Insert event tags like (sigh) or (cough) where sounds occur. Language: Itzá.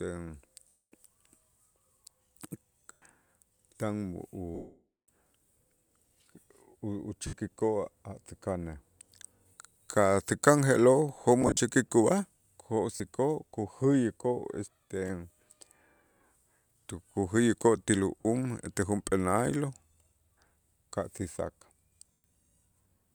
tan u- u- uchäkikoo' a' säkanej ka' säkan je'lo' jo'mo' chäkik ub'aj jok'sikoo' kujäyikoo' este (unintelligible) kujäyikoo' ti lu'um ti junp'ee naylo ka' ti sak